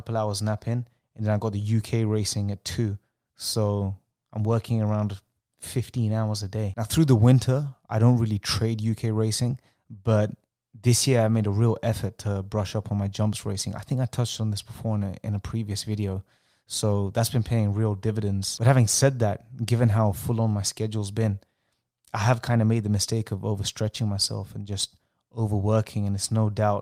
couple hours nap in, and then I got the UK racing at 2. So I'm working around 15 hours a day. Now, through the winter, I don't really trade UK racing, but this year I made a real effort to brush up on my jumps racing. I think I touched on this before in a, in a previous video. So that's been paying real dividends. But having said that, given how full on my schedule's been, I have kind of made the mistake of overstretching myself and just overworking. And it's no doubt